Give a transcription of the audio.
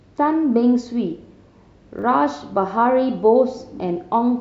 Tan Beng Swee Rash Behari Bose and Ong